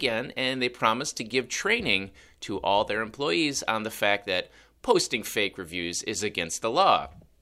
again, and they promise to give training to all their employees on the fact that posting fake reviews is against the law.